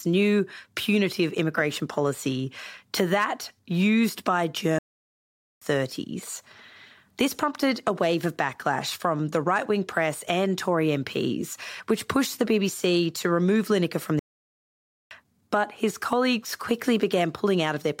new punitive immigration policy to that used by Germany 30s. This prompted a wave of backlash from the right wing press and Tory MPs, which pushed the BBC to remove Lineker from But his colleagues quickly began pulling out of their